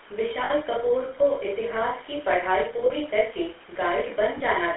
विशाल कपूर को, इतिहास की पढ़ाई पूरी करके, गाइड बन जाना